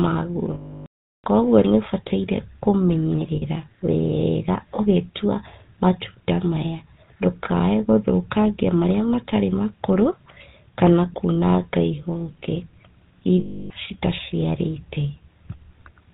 mauo, kwoguo nĩũbataire kũmenyerera wega ũgĩtua matunda maya ndukaye gũthũkangia aríĩ matarĩ makũru kana kunanga ihũngĩ irĩa itaciarĩte.